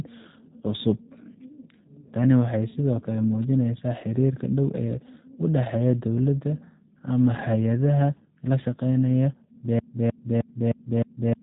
cusub. Tani waxay sidoo kale muujinaysaa xiriirka dhow ee u dhexeeya dowladda ama hay'adaha la shaqeeya beeraha beeraleyda